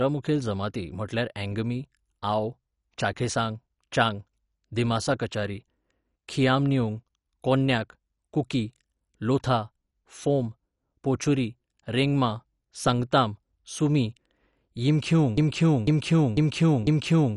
मुखेल जमाती म्हटल्यार अँगमी, आओ, चाखेसांग, चांग, दिमासा कचारी, खिआमनिउंगन, कोन्याक, कुकी, लोथा, फोम, पोचुरी, रेंगमा, संगताम, सुमी, यिमखीउंग,